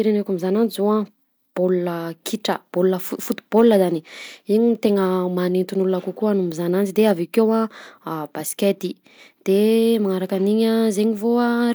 firenenako mizaha ananjy zao ah bôla kitra bôla foot foot bôla zany a iny mo tena magnintona olona kokoa mizaha ananjy de avakeo a basket de manaraka an'iny a zaigny vao a